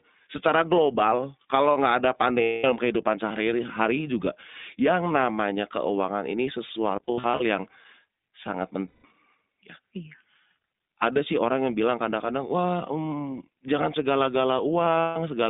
Secara global, kalau nggak ada pandemi dalam kehidupan sehari-hari juga, yang namanya keuangan ini sesuatu hal yang sangat penting. Ya. Iya. Ada sih orang yang bilang kadang-kadang, wah, um, jangan segala-gala uang,